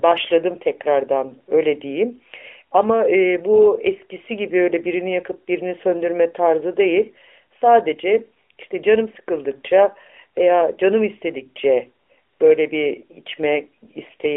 başladım tekrardan öyle diyeyim. Ama e, bu eskisi gibi öyle birini yakıp birini söndürme tarzı değil. Sadece işte canım sıkıldıkça veya canım istedikçe böyle bir içme isteği